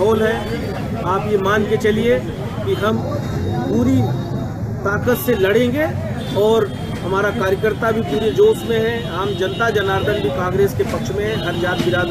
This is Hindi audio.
माहौल है आप ये मान के चलिए कि हम पूरी ताकत से लड़ेंगे और हमारा कार्यकर्ता भी पूरे जोश में है आम जनता जनार्दन भी कांग्रेस के पक्ष में है हर जात बिरादरी